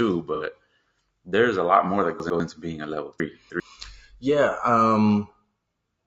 two, but there's a lot more that goes into being a level three. Yeah, um,